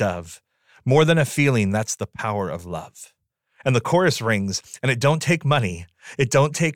dove. More than a feeling, that's the power of love and the chorus rings and it don't take money it don't take